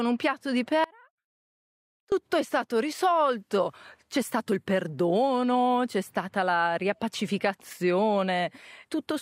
un piatto di pera tutto è stato risolto, c'è stato il perdono, c'è stata la riappacificazione, tutto